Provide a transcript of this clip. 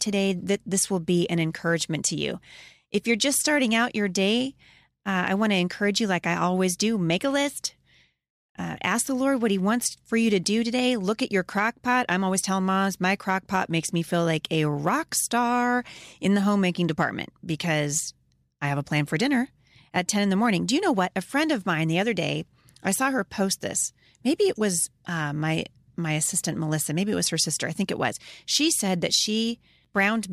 today, that this will be an encouragement to you. If you're just starting out your day, uh, I want to encourage you, like I always do, make a list. Uh, ask the Lord what He wants for you to do today. Look at your crock pot. I'm always telling moms, my crock pot makes me feel like a rock star in the homemaking department because I have a plan for dinner at 10 in the morning. Do you know what? A friend of mine the other day, I saw her post this. Maybe it was uh, my my assistant Melissa. Maybe it was her sister. I think it was. She said that she browned